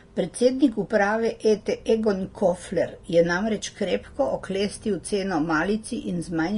Predsednik uprave Ete Egon Kofler je namreč krepko oklestil ceno malici in zmanjšal